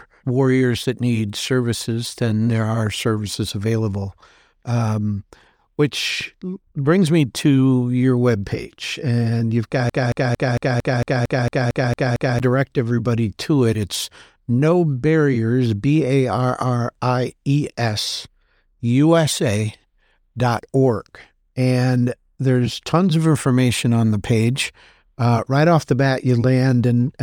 warriors that need services than there are services available. Um, which brings me to your webpage. And you guys direct everybody to it. It's no Barriers, B A R R I E S, USA dot org. And there's tons of information on the page. Uh, right off the bat, you land, and,